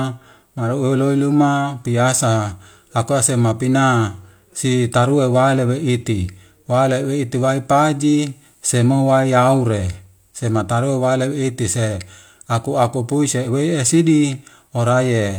mauelouluma piasa lakosemapina sitarue waeleweiti, waeleweiti waipaji semou waiyaure semataru waleitise, aku akupuse weiesidi oraie